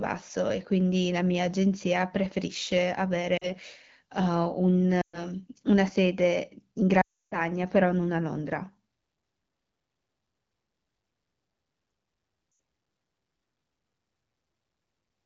basso e quindi la mia agenzia preferisce avere eh, un- una sede in Gran Bretagna, però non a Londra.